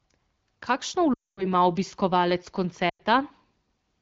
Kakšno ima obiskovalec koncerta?